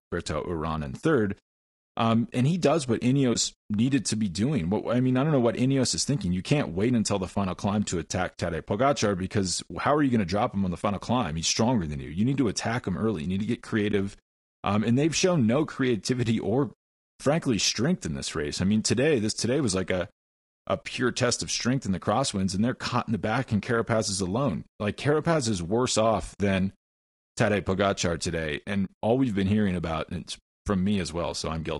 Rigoberto Uran in third, um, and he does what Ineos needed to be doing. What, I mean, I don't know what Ineos is thinking. You can't wait until the final climb to attack Tadej Pogacar because how are you going to drop him on the final climb? He's stronger than you. You need to attack him early. You need to get creative. Um, and they've shown no creativity or, frankly, strength in this race. I mean, today this today was like a a pure test of strength in the crosswinds, and they're caught in the back in Carapaz's alone. Like Carapaz is worse off than Tadej Pogacar today, and all we've been hearing about, and it's from me as well, so I'm guilty